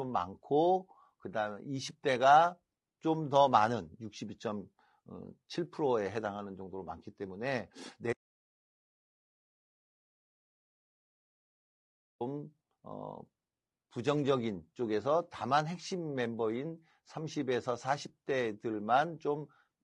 좀 많고 그다음에 20대가 좀 더 많은 62.7%에 어, 해당하는 정도로 많기 때문에 내 좀 어, 부정적인 쪽에서 다만 핵심 멤버인 30에서 40대들만 좀